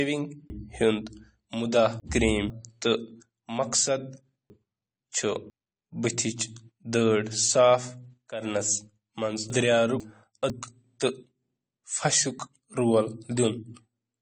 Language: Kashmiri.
یِوان کرنہٕ تہٕ چھُ صابن بدلہٕ استعمال یِوان کرنہٕ۔